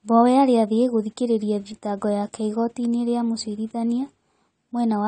Mbowe aari athie guthikiriria thitango yako igotiini ria mucirithania mwena wa